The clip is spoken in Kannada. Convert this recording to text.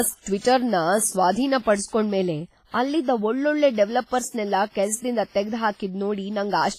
ಮಸ್ಕ್ ಟ್ವಿಟರ್‌ನ ಸ್ವಾಧೀನಪಡ್ಸ್ಕೊಂಡ್ಮೇಲೆ ಅಲ್ಲಿದ್ದ ಒಳ್ಳೊಳ್ಳೆ ಡೆವಲಪರ್ಸ್‌ನೆಲ್ಲ ಕೆಲ್ಸದಿಂದ ತೆಗ್ದ್‌ಹಾಕಿದ್‌ ನೋಡಿ ನಂಗ್‌